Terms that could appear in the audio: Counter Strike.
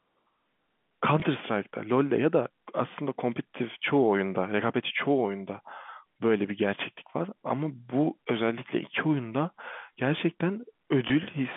Counter Strike'da, LoL'de ya da aslında kompetitif çoğu oyunda, rekabetçi çoğu oyunda böyle bir gerçeklik var. Ama bu özellikle iki oyunda gerçekten ödül hissi